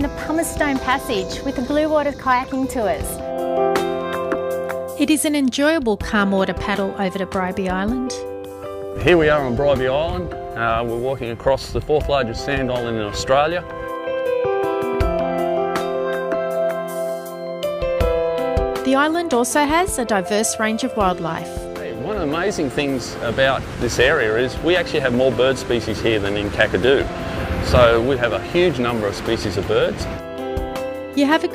the Pumice Stone Passage with the Blue Water Kayaking Tours. It is an enjoyable calm water paddle over to Bribie Island. Here we are on Bribie Island. Uh, we're walking across the fourth largest sand island in Australia. The island also has a diverse range of wildlife. One of the amazing things about this area is we actually have more bird species here than in Kakadu. So we have a huge number of species of birds. You have a